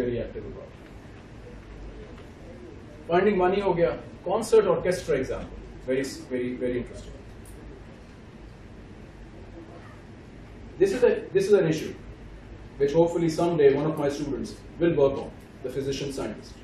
very active about. Finding money ho oh, gaya. Concert orchestra example. Very, very, very interesting. This is, a, this is an issue which hopefully someday one of my students will work on, the physician scientist.